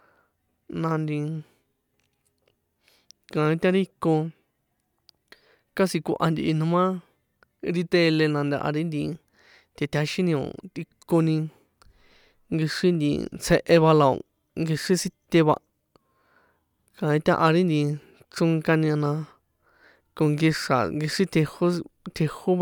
na nti kaín ta ri ko casi koha ntihi noma ri tele na ntaha ri nti tꞌitjaxini o̱ tꞌikoni nkexrí nti tsjehe va, la o̱ nkexri site va, kaín taha ri nti chronkani a na ko nkexra̱ nkexrí tjejó, tjejó